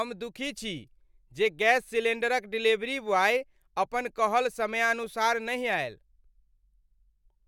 दुखीछी जे gas cylinder क delivery boy अपन कहल समयानुसार नहि आएल।